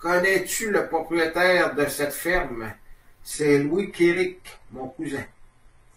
Connais-tu le propriétaire de cette ferme ? C'est Louis Kéric, mon cousin.